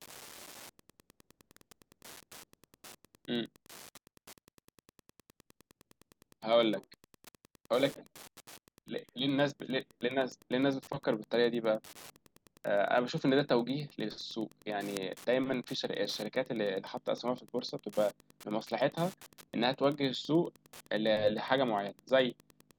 امم هقول لك هقول لك ليه ليه الناس ليه ليه الناس ليه الناس بتفكر بالطريقه دي بقى آه، انا بشوف ان ده توجيه للسوق يعني دايما في شر- الشركات اللي اللي حاطه اسهمها في البورصه بتبقى لمصلحتها انها توجه السوق ل- لحاجه معينه زي